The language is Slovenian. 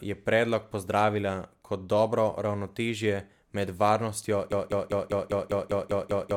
je predlog pozdravila kot dobro ravnotežje med varnostjo